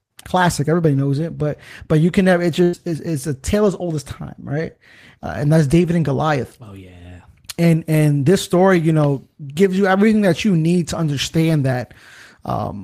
classic. Everybody knows it, but but you can never. It's just it's, it's a tale as old as time, right? Uh, and that's David and Goliath. Oh yeah. And and this story, you know, gives you everything that you need to understand that um,